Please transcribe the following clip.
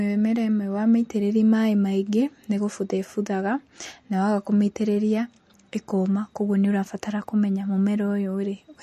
mĩmera ĩmwe wamĩitĩrĩria maĩ maingĩ nĩ gũbutha ĩbuthaga, na waga kũmĩitĩrĩria ĩkoma koguo nĩ ũrabatara kũmenya mũmera ũyũ rĩ,